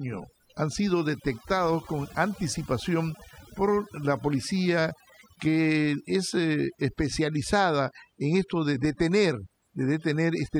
daño, han sido detectados con anticipación por la policía que es eh, especializada en esto de detener de detener este